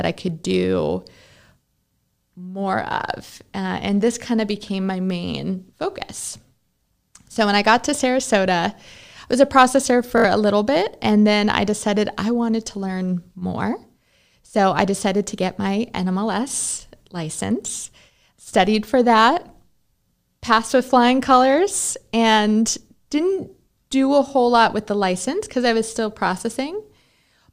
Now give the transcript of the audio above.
I could do more of. Uh, and this kind of became my main focus. So when I got to Sarasota, I was a processor for a little bit, and then I decided I wanted to learn more. So I decided to get my NMLS license, studied for that, passed with flying colors, and didn't do a whole lot with the license because I was still processing.